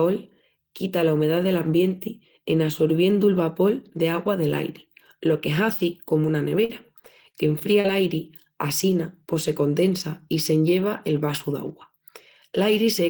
quita la umedá del ambienti en assorviendu'l vapol d'agua del airi. Lo que hazi es comu una nevera, qu'enfría l'airi i assina pos se condensa i s'enllena el vasu d'augua. I l'airi